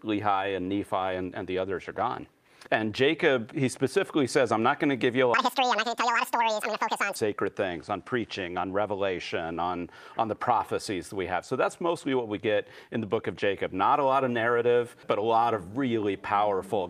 Lehi and Nephi and, and the others are gone? And Jacob, he specifically says, I'm not going to give you a lot of history. I'm not going to tell you a lot of stories. I'm going to focus on sacred things, on preaching, on revelation, on, on the prophecies that we have. So that's mostly what we get in the book of Jacob. Not a lot of narrative, but a lot of really powerful